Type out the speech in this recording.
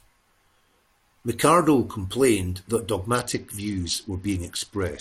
Mikardo complained that dogmatic views were being expressed.